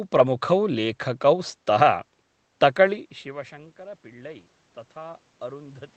प्रमुखौ लेखकौ स्तः तकळि शिवशङ्कर पिळ्ळै, तथा अरुन्धती